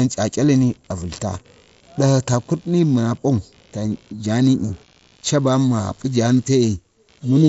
C’aC’alani a Vulta, ɗahyita kurɗini bu muna pa’u jaani’i, caba ma p’u jani te’e munu